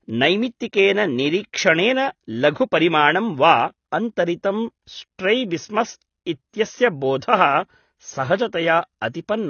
नैमित्तिकेन निरीक्षणेन लघु परिमाणं वा अन्तरितं स्ट्रैबिस्मस् इत्यस्य बोधः सहजतया अतिपन्नः